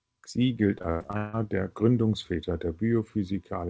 Xie gilt als einer der Gründungsväter der biophysikalischen